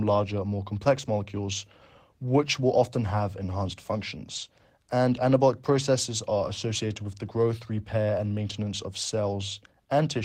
larger, more complex molecules, which will often have enhanced functions. And anabolic processes are associated with the growth, repair, and maintenance of cells and